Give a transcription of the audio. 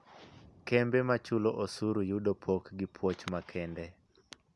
Kembe machulo osuru yudo pok gi puoch makende